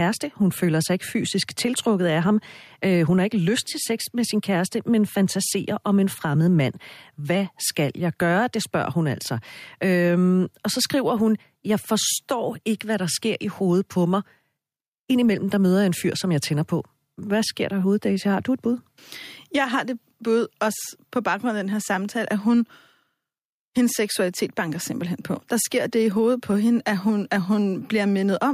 kæreste, hun føler sig ikke fysisk tiltrukket af ham. Øh, hun har ikke lyst til sex med sin kæreste, men fantaserer om en fremmed mand. Hvad skal jeg gøre? Det spørger hun altså. Øhm, og så skriver hun, jeg forstår ikke, hvad der sker i hovedet på mig. Indimellem, der møder jeg en fyr, som jeg tænder på. Hvad sker der i hovedet, Daisy? Har du et bud? Jeg har det bud, også på baggrund af den her samtale, at hun hendes seksualitet banker simpelthen på. Der sker det i hovedet på hende, at hun, at hun bliver mindet om,